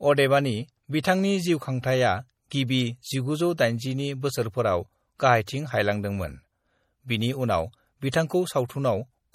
"अदेबानि, बिथांनि जीउखांथाया गिबि 1980 नि बोसोरफोराव गाहायथिं हायलांदोंमोन, बिनि उनाव बिथांखौ सावथुनाव